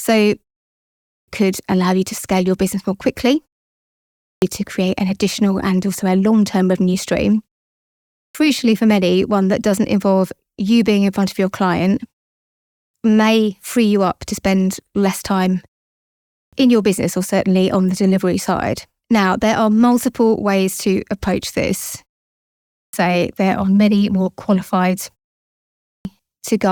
So could allow you to scale your business more quickly, you to create an additional and also a long term revenue stream. crucially for many, one that doesn't involve you being in front of your client may free you up to spend less time in your business or certainly on the delivery side. Now, there are multiple ways to approach this. say, there are many more qualified to